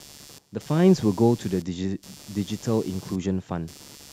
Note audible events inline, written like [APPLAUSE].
the fines will go to the [UNINTELLIGIBLE] digital inclusion fund